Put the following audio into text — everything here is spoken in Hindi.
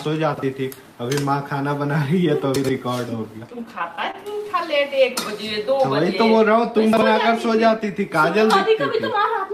सो जाती थी अभी माँ खाना बना रही है तो अभी रिकॉर्ड हो गया तुम खाता है लेट एक बजे दो तो बजे वही तो बोल रहा हूँ तुम बनाकर सो जाती थी काजल कभी कभी तुम्हारा रात